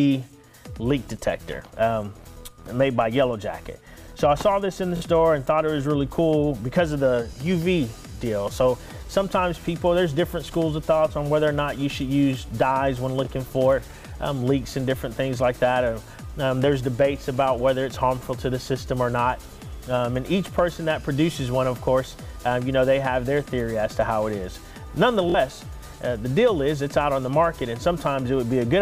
leak detector um, made by Yellow Jacket. So I saw this in the store and thought it was really cool because of the UV deal. So sometimes people, there's different schools of thoughts on whether or not you should use dyes when looking for um, leaks and different things like that. Um, there's debates about whether it's harmful to the system or not. Um, and each person that produces one, of course, um, you know, they have their theory as to how it is. Nonetheless, uh, the deal is it's out on the market, and sometimes it would be a good